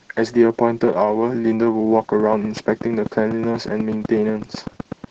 as the appointed hour Linda would walk around inspecting the cleanliness and maintenance